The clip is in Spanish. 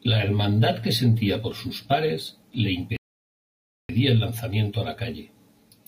La hermandad que sentía por sus pares, le impedía el lanzamiento a la calle.